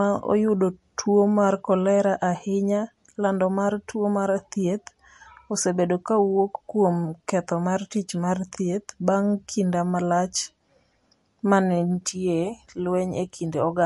ma oyudo tuwo mar kolera ahinya Lando mar tuo mar thieth, osebedo ka wuok kuom ketho mar tich mar thieth, bang’ kinde malach ma ne nitie lweny e kind